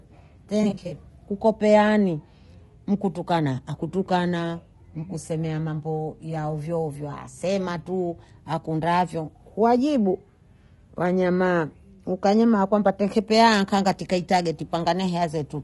nteke tupokeani mkutukana akutukana nkusemea mambo ya ovyoovyo asema tu akundavyo kuwajibu, wanyamaa ukanyamaa kwamba ntekepeana nkanga tukaitage tupangane haze